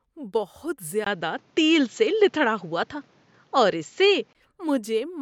بہت زیادہ تیل سے لتھڑا ہوا تھا اور اس سے مجھے